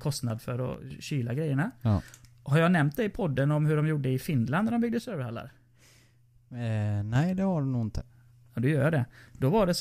kostnad för att kyla grejerna. Ja. Har jag nämnt det i podden om hur de gjorde i Finland när de byggde serverhallar? Eh, nej, det har du nog inte. Ja, du gör det. Då var det så